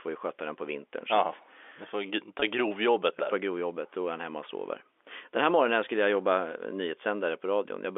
får ju sköta den på vintern. Så att, Ni får ta grovjobbet där. På grovjobbet, då är han hemma och sover. Den här morgonen skulle jag jobba nyhetssändare på radion. Jag